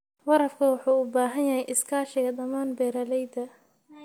Waraabka wuxuu u baahan yahay iskaashiga dhammaan beeralayda.